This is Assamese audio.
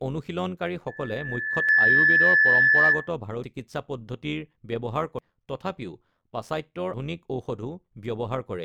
অনুশীলনকাৰীসকলে মুখ্যতঃ আয়ুৰ্বেদৰ পৰম্পৰাগত ভাৰতীয় চিকিৎসা পদ্ধতিৰ ব্যৱহাৰ তথাপিও পাশ্চাত্যৰ আধুনিক ঔষধো ব্যৱহাৰ কৰে।